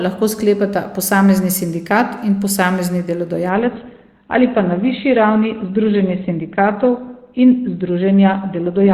lahko sklepata posamezni sindikat in posamezni delodajalec ali pa na višji ravni združenja sindikatov in združenja